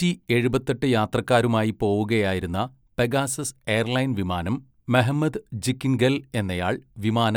എഴുപത്തെട്ട് യാത്രക്കാരുമായി പോവുകയായിരുന്ന പെഗാസസ് എയർലൈൻ വിമാനം മെഹ്മെത് ജിക്കിൻഗെൽ എന്നയാൾ വിമാനം